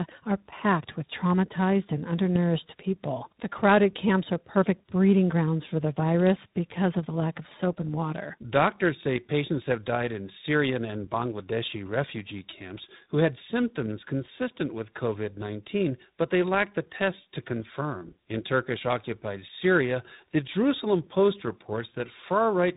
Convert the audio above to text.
are packed with traumatized and undernourished people. The crowded camps are perfect breeding grounds for the virus because of the lack of soap and water. Doctors say patients have died in Syrian and Bangladeshi refugee camps who had symptoms consistent with COVID 19, but they lack the tests to confirm. In Turkish occupied Syria, the Jerusalem Post reports that far right